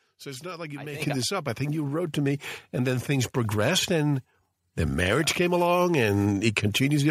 So it's not like you're making this I, up. I think you wrote to me, and then things progressed, and the marriage came along, and it continues